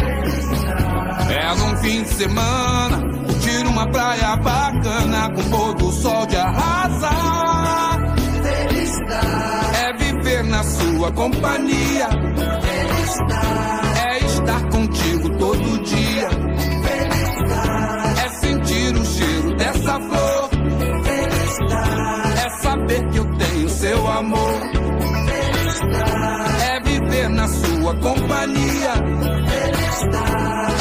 semana, curtir uma praia bacana com pôr do sol de arrasar. Felicidade é viver na sua companhia. Felicidade é estar contigo todo dia. Felicidade é sentir o cheiro dessa flor. Felicidade é saber que eu tenho seu amor. Felicidade é viver na sua companhia. Felicidade